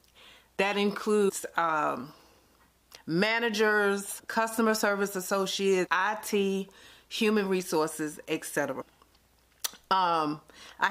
That includes um, managers, customer service associates, IT, human resources, etc. Um, I